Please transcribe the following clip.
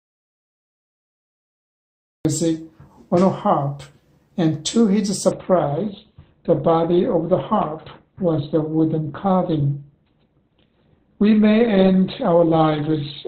music on a harp, and to his surprise, the body of the harp was the wooden carving. We may end our lives